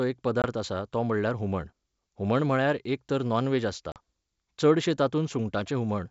एक पदार्थ आसा तो म्हणल्यार हुमण. हुमण म्हळ्यार एक तर नॉन व्हॅज आसता. चडशें तातूंत सुंगटांचें हुमण,